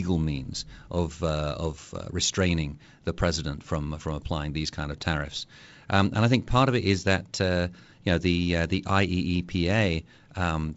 means of uh, of uh, restraining the president from from applying these kind of tariffs. Um, and I think part of it is that uh, you know the uh, the IEEPA. Um, the